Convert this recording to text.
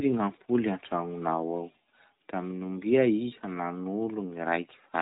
Firy gn'ampoly antragnonao ao? Tamin'ombia iha nanolo gny raiky